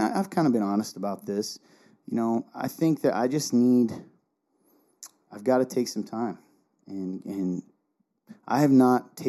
I, have kind of been honest about this, you know, I think that I just need, I've got to take some time, and and I have not